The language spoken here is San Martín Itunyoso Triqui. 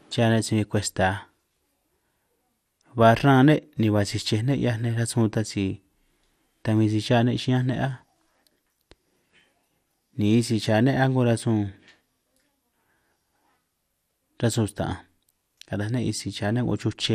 cha ne' si bin kwej staj, ban ran ne' ni ba sichej ne' 'hiaj nej rasun tan, si tan bin si cha ne' chiñán ne' áj, ni sisi cha ne' a'ngo rasun rasun sta'anj kataj ne' sisi cha ne' 'ngo chuche